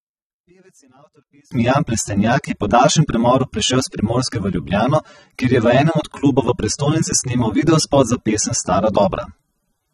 Pevec in avtor pesmi Jan Plestenjak je po daljšem premoru prišel s Primorske v Ljubljano, kjer je v enem od klubov v prestolnici snemal videospot za pesem Stara dobra.